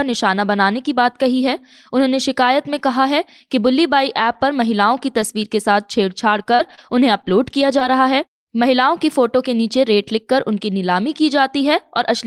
पर निशाना बनाने की बात कही है उन्होंने शिकायत में कहा है कि बुल्ली बाई ऐप पर महिलाओं की तस्वीर के साथ छेड़छाड़ कर उन्हें अपलोड किया जा रहा है महिलाओं की फोटो के नीचे रेट लिखकर उनकी नीलामी की जाती है और अश्लील